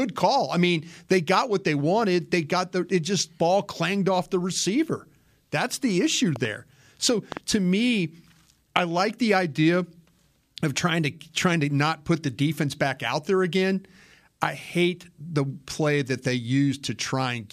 call. I mean, they got what they wanted. They got the it just ball clanged off the receiver. That's the issue there. So to me, I like the idea of trying to trying to not put the defense back out there again. I hate the play that they used to try and